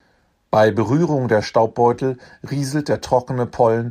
Bei Berührung der Staubbeutel rieselt der trockene Pollen